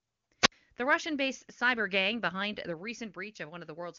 The Russian based cyber gang behind the recent breach of one of the world's